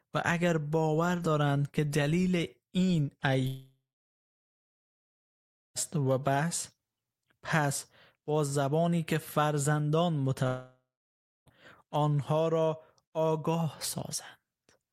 و اگر باور دارند که دلیل این ایام است و بس پس با زبانی که فرزندان متوجه آنها را آگاه سازند